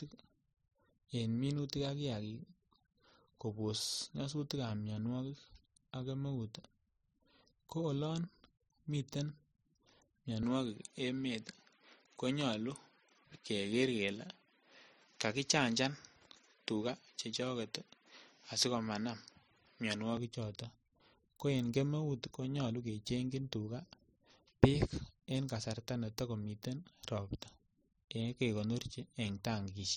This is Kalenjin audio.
en minutik ak kiagik kobos nyasutik ab mianwogik ak kemeut ko oloon miten mianwogik emet ko nyolu keker kele kakichanjan tuga chechoget asi komanam mianwogichuto ko en kemeut ko nyolu kechengchi tuga bek en kasarta ne ta komiten ropta kekonorchi en tankisiek